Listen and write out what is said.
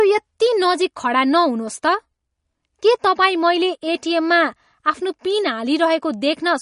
यति नजिक खडा नहुनुहोस् त! के तपाईँ मैले एटिएममा आफ्नो पिन हालिरहेको देख्न